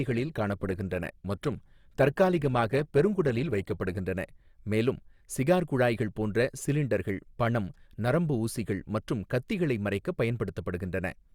ஆணுறைகளில் காணப்படுகின்றன மற்றும் தற்காலிகமாக பெருங்குடலில் வைக்கப்படுகின்றன, மேலும் சிகார் குழாய்கள் போன்ற சிலிண்டர்கள் பணம், நரம்பு ஊசிகள் மற்றும் கத்திகளை மறைக்க பயன்படுத்தப்படுகின்றன.